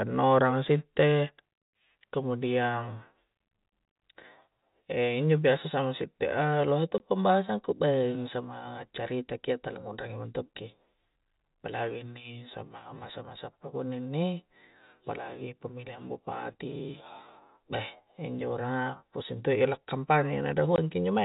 annoranga sitte kemudiang injo biasa samang sitte a v lohe to' pembahasan ku beh nu sama accarita ki iya tala ngukrangi mentokki, apalagi inni samang masa-masa pakunni inni apalagi pammilihang bupati beh injo uranganga gasing to i la kampanye na dahuang ki injo mae